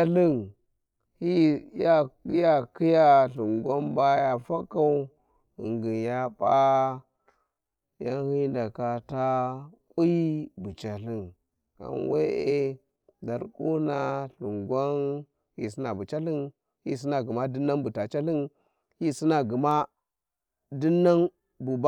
chalthin hi- ya- ya- ya- khiya Ithin gwan ba ya fakau ghingin ya p`a yan hi ndaka ta lawi, bu calthlin, ghan we'e tharkuna Ithin gwan hi sina bu calthin, hi sina gma dinnan buta calthin, hi sina gma dinnan bu